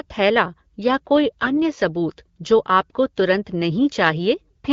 थैला या कोई अन्य सबूत जो आपको तुरंत नहीं चाहिए,